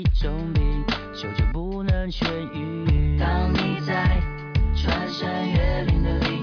种病，久久不能痊愈。当你在穿山越岭的另